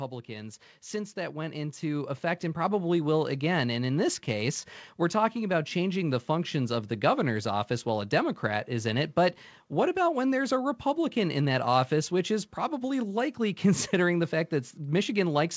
Republicans since that went into effect and probably will again. And in this case, we're talking about changing the functions of the governor's office while a Democrat is in it. But what about when there's a Republican in that office, which is probably likely considering the fact that Michigan likes